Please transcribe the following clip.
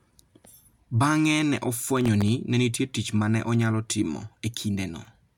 Bang'e ne ofwenyo ni ne nitie tich ma ne onyalo timo e kindeno.